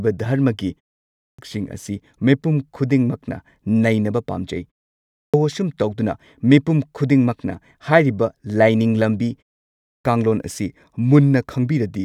ꯙꯔꯃꯒꯤ ꯄꯥꯎꯇꯥꯛꯁꯤꯡ ꯑꯁꯤ ꯃꯤꯄꯨꯝ ꯈꯨꯗꯤꯡꯃꯛꯅ ꯅꯩꯅꯕ ꯄꯥꯝꯖꯩ ꯑꯁꯨꯝ ꯇꯧꯗꯨꯅ ꯃꯤꯄꯨꯝ ꯈꯨꯗꯤꯡꯃꯛꯅ ꯍꯥꯏꯔꯤꯕ ꯂꯥꯏꯅꯤꯡ ꯂꯝꯕꯤ ꯀꯥꯡꯂꯣꯟ ꯑꯁꯤ ꯃꯨꯟꯅ ꯈꯪꯕꯤꯔꯗꯤ